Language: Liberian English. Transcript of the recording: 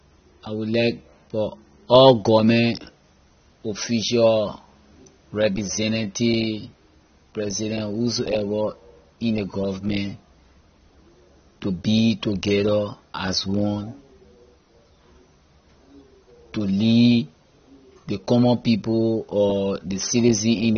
I I would like for all government official representative president whosoever in ley government to be together as one to lead ley common people or ley citizens in